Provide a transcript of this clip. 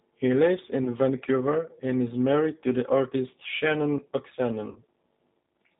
He lives in Vancouver and is married to the artist Shannon Oksanen.